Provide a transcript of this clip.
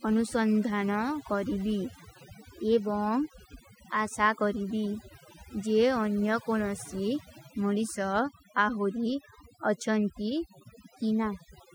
ଅନୁସଂଧାନ କରିବୀ, ଏବଂ ଆଶା କରିବୀ, ଜେ ଅନ୍ଯ କୋନସୀ ମୁରିଶା ଆହୁରୀ ଅଚ୍ଛନ୍ତୀ କିନା।